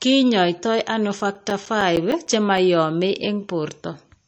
Ki nyaitonano Factor V chemoyome eng' borto?